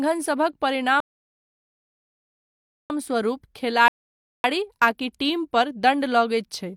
उल्लङ्घनसभक परिणामस्वरूप खेलाड़ी आकि टीम पर दण्ड लगैत छै।